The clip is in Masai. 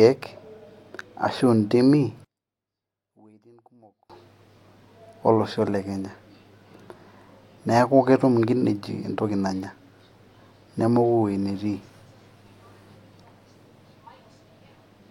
irkiek ashu ntimi iwuetin kumok olosho le kenya niaku ketum inkineji entoki nanya nemoku ewuei netii